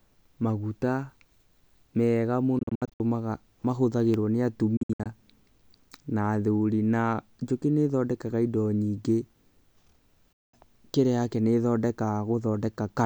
maguta mega mũno mahuthagĩrwo nĩ atumia na athuri na njũkĩ nĩthondekaga indo nyingĩ